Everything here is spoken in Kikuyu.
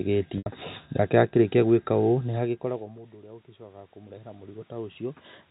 agĩgĩtia nake akĩrĩkĩa gwĩka ũũ nĩ hagĩkoragwo mũndũ ũrĩa ũgĩcokaga kũmũrehera mũrigo ta ũcio